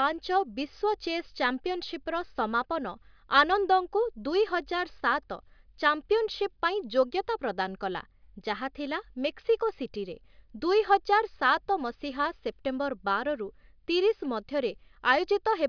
ପାଞ୍ଚ ବିଶ୍ୱ ଚେସ୍‌ ଚାମ୍ପିଅନଶିପ୍‌ର ସମାପନ ଆନନ୍ଦଙ୍କୁ ଦୁଇ ହଜାର ସାତ ଚାମ୍ପିଅନଶିପ୍‌ ପାଇଁ ଯୋଗ୍ୟତା ପ୍ରଦାନ କଲା, ଯାହା ଥିଲା ମେକ୍ସିକୋ ସିଟିରେ, ଦୁଇ ହଜାର ସାତ ମସିହା ସେପ୍ଟେମ୍ବର ବାର ରୁ ତିରିଶ ମଧ୍ୟରେ ଆୟୋଜିତ